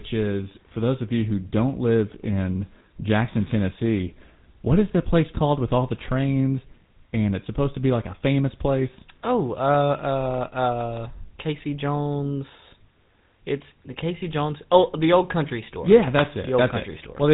is for those of you who don't live in Jackson, Tennessee. What is the place called with all the trains? And it's supposed to be like a famous place. Oh, uh, uh, uh, Casey Jones. It's the Casey Jones. Oh, the old country store. Yeah, that's it. The old that's country it. store. Well, they've